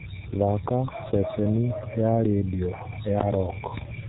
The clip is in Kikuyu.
thaaka ceceni ya rĩndiũ ya rock